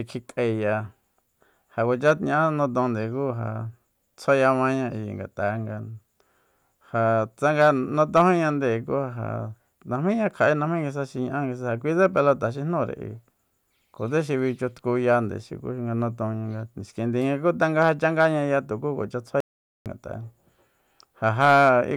ch'akji'k'aeya ja kuacha ña'á nutonde ku ja tsjuaya maña ayi ngat'a'e nga ja tsanga notonjíña nde ku ja najmiña kja'é najmí nguisa xi ña'a nguisa kuitse pelota xi jnúre ayi kjo tse xi bichutku ya nde xi xuku xi notonña nga niskindiña ku tanga nga ja changañaya tuku matsjuayamaña ngat'a nga ja ja